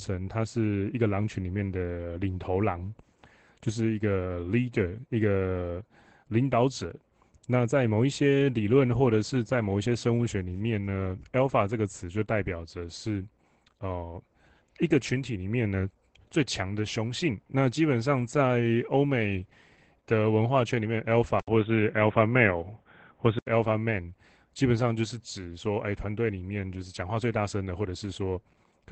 成它是一个狼群里面的领头狼，就是一个 leader，一个领导者。那在某一些理论或者是在某一些生物学里面呢，alpha 这个词就代表着是哦，一个群体里面呢。最强的雄性，那基本上在欧美的文化圈里面，alpha 或者是 alpha male，或是 alpha man，基本上就是指说，哎，团队里面就是讲话最大声的，或者是说，可